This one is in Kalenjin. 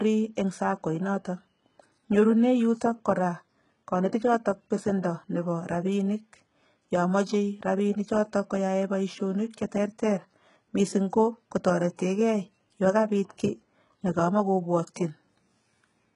eng Sacco inotok. Nyorune yutok kora konetichoto besendo nebo rabiinik yo moche rabiinichoto koyae boisionik che terter mising ko kotoretekei yo kabit kiy ne kamakobwotyin.